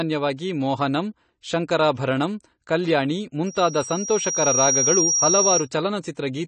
ಸಾಮಾನ್ಯವಾಗಿ ಮೋಹನಂ, ಶಂಕರಾಭರಣಂ, ಕಲ್ಯಾಣಿ ಮುಂತಾದ ಸಂತೋಷಕರ ರಾಗಗಳು ಹಲವಾರು ಚಲನಚಿತ್ರ